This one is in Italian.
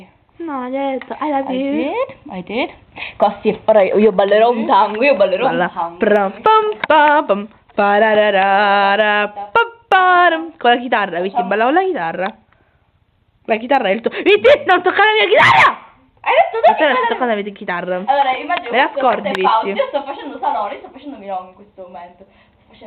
No, gli ho detto I love I you. Did, I did. Così, ora io, ballerò un mm-hmm. tango, io ballerò Balla. un tango. Pra, pararara, pam, pam, con la chitarra, perché ballavo la chitarra. La chitarra è il tuo... Non toccare la mia chitarra! Adesso tu Questa è la stessa cosa avete chitarra. Allora, immagino Me la scordi, Vizio. Io sto facendo Salone, sto facendo Milongo in questo momento. Sto facendo